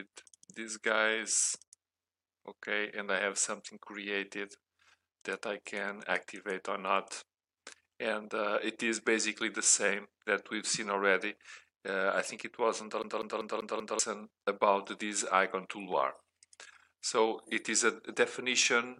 these guys okay and I have something created that I can activate or not and uh, it is basically the same that we've seen already uh, I think it was in the lesson about this icon toolbar so it is a definition